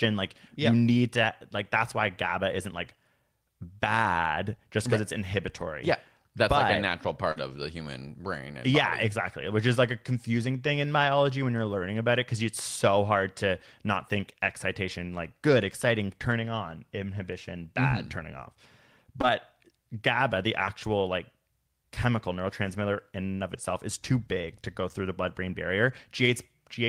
Like yeah. you need to like that's why GABA isn't like bad just because right. it's inhibitory. Yeah. That's but, like a natural part of the human brain. yeah, body. exactly. Which is like a confusing thing in myology when you're learning about it because it's so hard to not think excitation like good, exciting, turning on, inhibition, bad, mm-hmm. turning off. But GABA, the actual like chemical neurotransmitter in and of itself is too big to go through the blood brain barrier. GH,